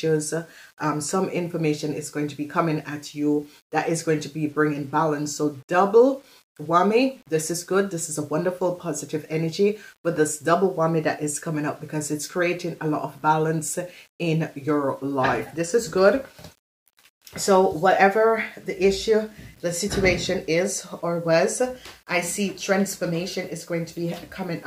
issues. Um, some information is going to be coming at you that is going to be bringing balance. So double whammy, this is good. This is a wonderful positive energy with this double whammy that is coming up because it's creating a lot of balance in your life. This is good. So whatever the issue, the situation is or was, I see transformation is going to be coming